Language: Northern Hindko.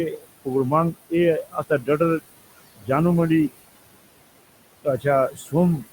پُکُر منگ اے اسد ڈڈر جانو منڈی اچھا؟